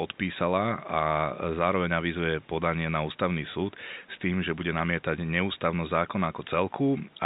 podpísala a zároveň avizuje podanie na ústavný súd s tým, že bude namietať neústavnosť zákona ako celku,